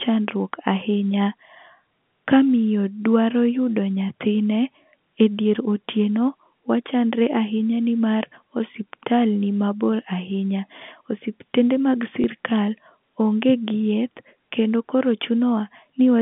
chandruok ahinya. Kamiyo dwaro yudo nyathine edier otieno, wachandre ahinya nimar osiptal nimabor ahinya. Osiptende mag sirkal onge gi yeth kendo koro chunowa ni